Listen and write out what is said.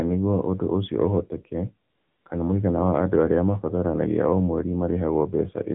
nĩguo ũndũ ũcio ũhoteke, kana mũigana wa andũ arĩa mabataranagia o mweri marĩhagwo mbeca